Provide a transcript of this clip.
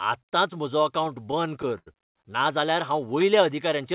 आत्ताच म्हजो अकावंट बंद कर, नाजाल्यार हांव वयल्या अधिकारांचेर